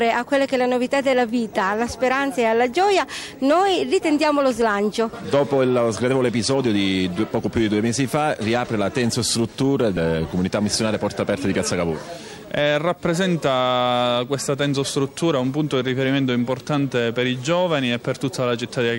a quella che è la novità della vita, alla speranza e alla gioia, noi ritendiamo lo slancio. Dopo il sgradevole episodio di due, poco più di due mesi fa, riapre la tensostruttura della comunità missionaria Porta Aperta di Piazza Cavour e eh, rappresenta questa struttura un punto di riferimento importante per i giovani e per tutta la città di